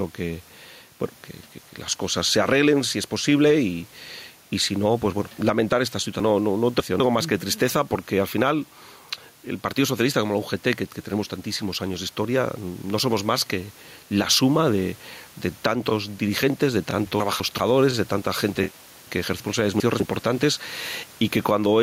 que, las cosas se arreglen si es posible y, si no, pues bueno, lamentar esta situación. No, no, no tengo más que tristeza porque al final el Partido Socialista, como la UGT, que, tenemos tantísimos años de historia, no somos más que la suma de tantos dirigentes, de tantos trabajadores, de tanta gente que ejerció responsabilidades muy importantes y que cuando